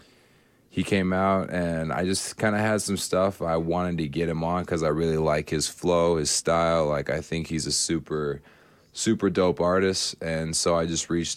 he came out and I just kind of had some stuff I wanted to get him on because I really like his flow, his style. Like, I think he's a super, super dope artist. And so I just reached